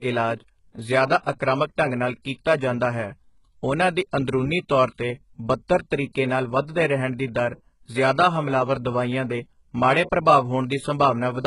ਇਲਾਜ ਜ਼ਿਆਦਾ ਆਕ੍ਰਾਮਕ ਢੰਗ ਨਾਲ ਕੀਤਾ ਜਾਂਦਾ ਹੈ, ਉਹਨਾਂ ਦੀ ਅੰਦਰੂਨੀ ਤੌਰ 'ਤੇ ਬਦਤਰ ਤਰੀਕੇ ਨਾਲ ਵੱਧਦੇ ਰਹਿਣ ਦੀ ਦਰ ਜ਼ਿਆਦਾ ਹਮਲਾਵਰ ਦਵਾਈਆਂ ਦੇ ਮਾੜੇ ਪ੍ਰਭਾਵ ਹੋਣ ਦੀ ਸੰਭਾਵਨਾ